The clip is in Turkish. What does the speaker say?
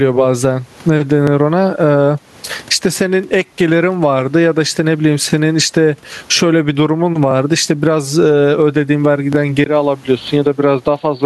bazen ne denir ona eee, işte senin ek gelirin vardı ya da işte ne bileyim senin işte şöyle bir durumun vardı işte biraz eee, ödediğin vergiden geri alabiliyorsun ya da biraz daha fazla